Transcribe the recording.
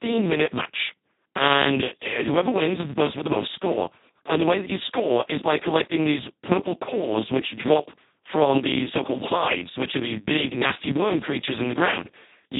15 minute match and eh, whoever wins is the person with the most score and the way that you score is by collecting these purple cores which drop from these so called hives, which are these big, nasty worm creatures in the ground.